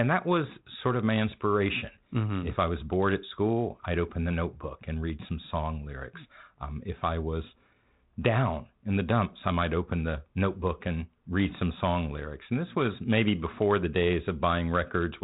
And that was sort of my inspiration. Mm-hmm. If I was bored at school, I'd open the notebook and read some song lyrics. Um, if I was down in the dumps, I might open the notebook and read some song lyrics. And this was maybe before the days of buying records